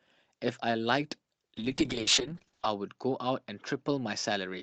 if I liked litigation I would go out and triple my salary